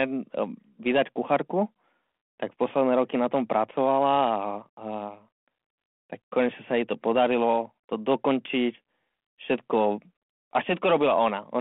eh, vydať kuchárku, tak posledné roky na tom pracovala a, a tak konečne sa jej to podarilo to dokončiť, všetko, a všetko robila ona.